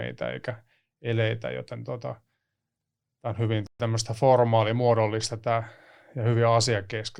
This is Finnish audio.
eikä eleitä, joten tota, tämä on hyvin tämmöistä formaalimuodollista tämä ja hyvin asiakeskeistä